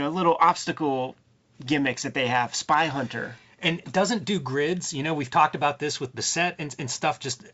know, little obstacle gimmicks that they have. Spy Hunter. And doesn't do grids. You know, we've talked about this with Bissette and, and stuff, just